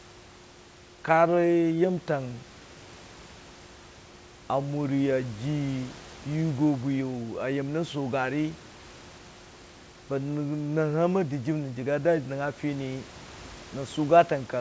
karə yəmtang a mura di yʊgo bwi a yamni sʊgarə, nɨn həm a dɨjiin a nəngnga da nəngnga tini, nən sʊgatang ka